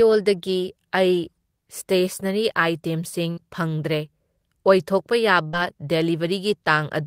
ꯆꯌꯣꯜꯗꯒꯤ ꯑꯩ ꯁ꯭ꯇꯦꯁꯅꯔꯤ ꯑꯥꯏꯇꯦꯝꯁꯤꯡ ꯐꯪꯗ꯭ꯔꯦ, ꯑꯣꯏꯊꯣꯛꯄ ꯌꯥꯕ ꯗꯤꯂꯤꯕꯔꯤꯒꯤ ꯇꯥꯡ